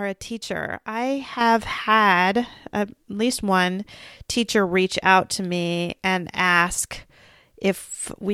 a teacher. I have had at least one teacher reach out to me and ask if we